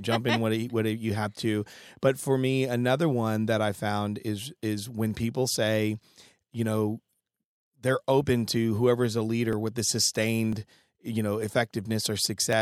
jump in what what you have to. But for me, another one that I found is is when people say, you know, they're open to whoever is a leader with the sustained, you know, effectiveness or success